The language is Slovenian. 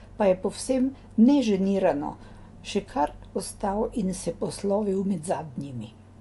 pa je povsem neženirano še kar ostal in se poslovil med zadnjimi.